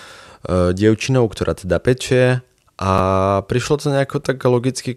děvčinou, která teda peče a prišlo to nejako tak logicky,